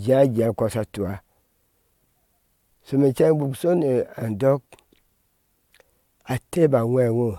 jea jea kɔ sha tua shome cheŋ bik shɔna adɔk atɛba aŋwe iŋo